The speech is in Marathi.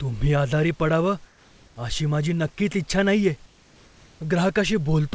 तुम्ही आजारी पडावं अशी माझी नक्कीच इच्छा नाहीये. ग्राहकाशी बोलतो